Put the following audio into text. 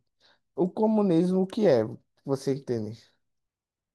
o comunismo, o que é? Você entende?